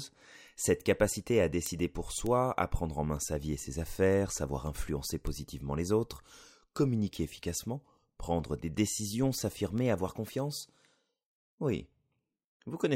Cette capacité à décider pour soi, à prendre en main sa vie et ses affaires, savoir influencer positivement les autres, communiquer efficacement, prendre des décisions, s'affirmer, avoir confiance Oui, vous connaissez